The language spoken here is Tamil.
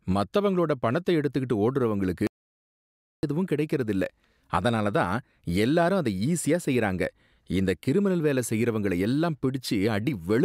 மத்தவங்களோட பணத்தை எடுத்துக்கிட்டு ஓடுறவங்களுக்கு எதுவும் கிடைக்கறதில்ல, அதனால தான் எல்லாரும் அத ஈசியா செய்யுறாங்க. இந்த கிரிமினல் வேலை செய்யுறவங்கள எல்லாம் பிடிச்சு அடி